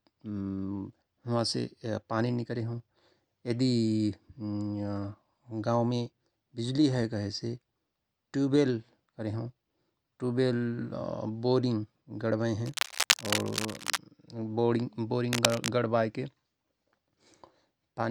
हुआसे पानी निकरेहओं । यदि गाओंमे विजुली हय कहेसे ट्युबेल करेहओं । ट्युबेल बोरिङ गडबयहयं और बोणिङ बोरिङ गडबाएके पानी